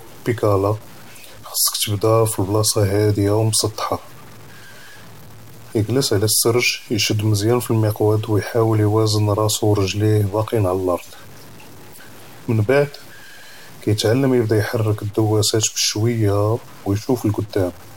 בּיקּאלה, חצכ תבּדא פבּלאצע האדיה ומסטח'ה, אִגּלאס עלא אלסרְג', ישד מזיאן פאלמקוד, וִיהאוול יואזן ראסו ורג'ליה באקין עלא אלארד, מןבעד כּיתעלם יבדא יחַרכּ דוַאסאת בשוִיה וִישוף לְקדאם,